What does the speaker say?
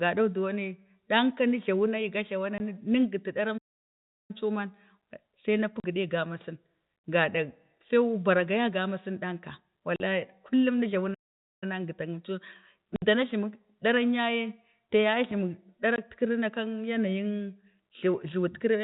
gaɗau dowan ne ɗaka, nun jlawuna gajlawak na, nungun ɗaran co ni se na pugi ɗa gamasi, ga ɗak feu ba la gaya gamasin ɗanka, wallal kullun nun jlawuna nangutan əmehau danka əmdana jlamik daran yaye ti ya ye a jlamik ɗaratkiri kak jlamikiri kak yanayik yadda